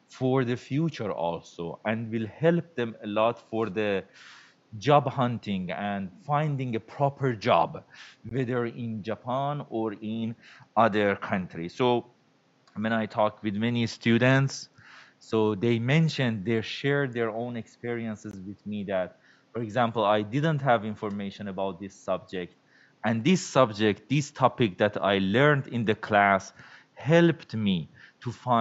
for the future also and will help them a lot for the job hunting and finding a proper job whether in japan or in other countries so when i talk with many students so they mentioned they shared their own experiences with me that for example i didn't have information about this subject and this subject this topic that i learned in the class helped me to find